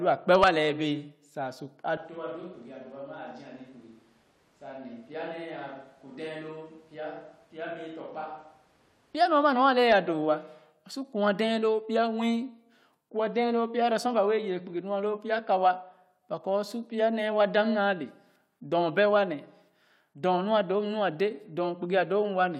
lu wa kpen wa leɛ dɛɛ sa a su a doo a doo kpugi a doo ama a zii a zii kpugi sa ne pya nee a ku dee lu pya bɛɛ tɔ̃ kpa pya nu ama nɔr a lɛɛ a doo ah su kwa dɛɛ loo pya nwii kua dee ɛrɛ sor ba wɛɛ yẹrɛ kpugi nua loo pya kawa ba kɔ o su pya nee wa dam naa le dɔr bɛ wa ne dɔr nu a doo m nua de dɔr kpugi a doo m wa